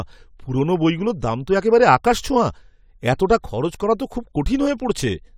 পুরনো বইগুলোর দাম তো একেবারে আকাশছোঁয়া। এতটা খরচ করা তো খুব কঠিন হয়ে পড়ছে।